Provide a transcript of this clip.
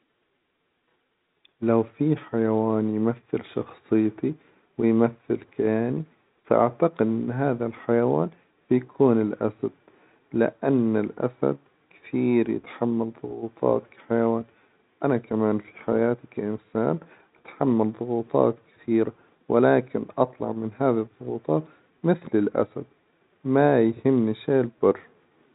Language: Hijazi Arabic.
لو في حيوان يمثل شخصيتي ويمثل كياني فأعتقد إن هذا الحيوان بيكون الأسد، لأن الأسد كثير يتحمل ظغوطات كحيوان، أنا كمان في حياتي كإنسان أتحمل ظغوطات كثيرة، ولكن أطلع من هذي الظغوطات مثل الأسد ما يهمني شيء بر.